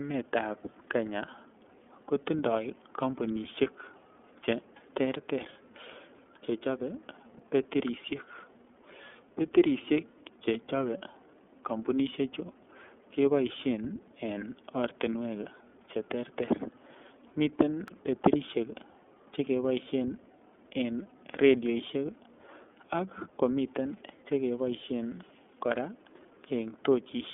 emetab Kenya kotindo kompunishek cheterter chechobe betirishek, betirishek che chobe kompunishek chuu keboishen en ortinwek cheteren. Miten batirishek chekeboishen en radioishek kii ak komiten chekeboishen Koraa en tochishek